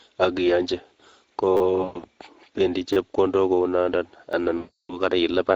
ak iyonyii ko bendii chepkondook kounotok anan koralipan